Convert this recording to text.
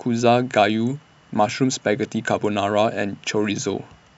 Gayu Mushroom Spaghetti Carbonara and Chorizo